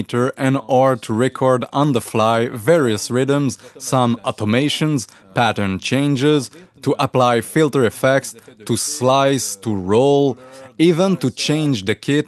and or to record on the fly various rhythms, some automations, pattern changes, to apply filter effects, to slice, to roll, even to change the kit